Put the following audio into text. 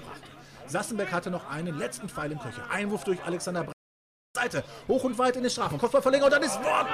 verbrachte. Sassenberg hatte noch einen letzten Pfeil im Köcher. Einwurf durch Alexander Brandes Seite. Hoch und weit in den Strafen. Kopfballverlänger und dann ist